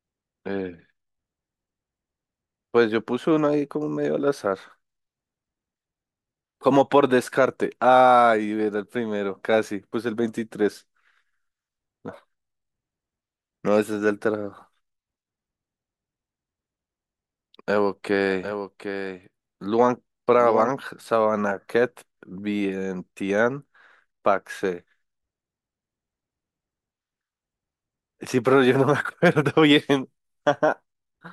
Eh, pues yo puse uno ahí como medio al azar. Como por descarte. Ay, era el primero, casi. Puse el veintitrés. No, no, ese es del trabajo. Eh, ok. Luang Prabang, Savanaket, Vientiane, Paxe. Sí, pero yo no me acuerdo bien.